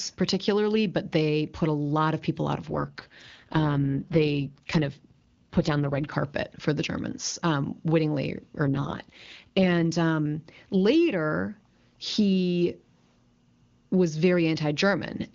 particularly, but they put a lot of people out of work. Um, they kind of put down the red carpet for the Germans, um, wittingly or not. And um, later, he was very anti German